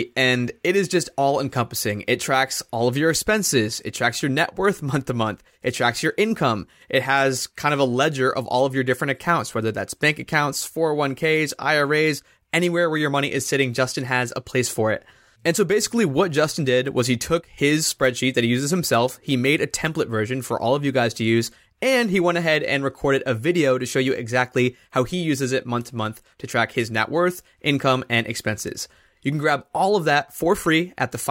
and it is just all encompassing. It tracks all of your expenses, it tracks your net worth month to month, it tracks your income. It has kind of a ledger of all of your different accounts, whether that's bank accounts, 401ks, IRAs, anywhere where your money is sitting, Justin has a place for it. And so basically, what Justin did was he took his spreadsheet that he uses himself, he made a template version for all of you guys to use, and he went ahead and recorded a video to show you exactly how he uses it month to month to track his net worth, income, and expenses. You can grab all of that for free at